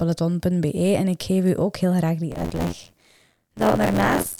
info.womenpeloton.be en ik geef u ook heel graag die uitleg. Dan daarnaast,